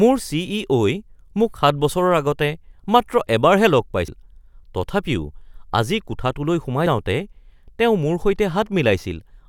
মোৰ চি.ই.অ.ই মোক ৭ বছৰৰ আগতে মাত্ৰ এবাৰহে লগ পাইছিল, তথাপিও আজি কোঠাটোলৈ সোমাই যাওঁতে তেওঁ মোৰ সৈতে হাত মিলাইছিল